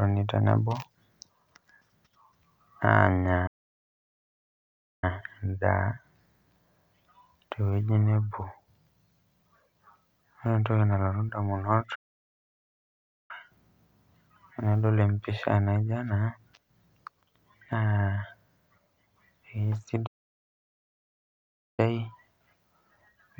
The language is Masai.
atoni tenebo, anya endaa tewoi nebo. Ore entoki nalotu indamunot tenadol empisha naija ena, naa ekesidai